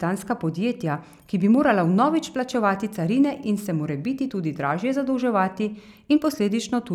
britanska podjetja, ki bi morala vnovič plačevati carine in se morebiti tudi dražje zadolževati, in posledično